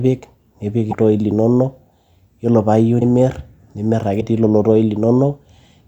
nipik, nipik iltooi linonok yiolo paa iyieu nimirr, nimirr ake etii lelo tooi linonok